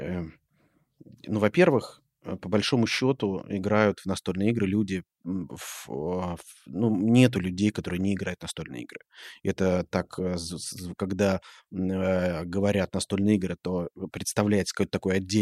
ну, во-первых, по большому счету играют в настольные игры люди, в, в, а, ну, нету людей, которые не играют настольные игры. Это так, э, когда э, говорят настольные игры, то представляется какое-то такое отдельное